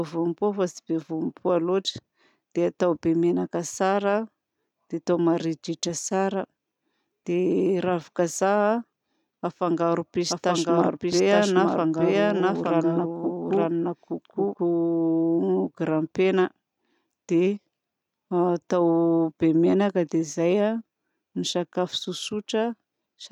voampoa fa tsy be voampoa loatra dia atao be menaka tsara dia atao marihidrihitra tsara. Dia ravin-kazaha afangaro pistasy marobe na afangaro ranona coco coco rampegna de atao be menaka. Dia zay ny sakafo tsotsotra